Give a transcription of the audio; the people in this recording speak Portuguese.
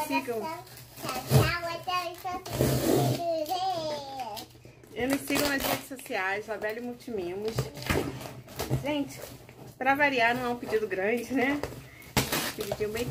sigam. E me sigam nas redes sociais, Labelle Multimimos. Gente, pra variar, não é um pedido grande, né? Um pedidinho bem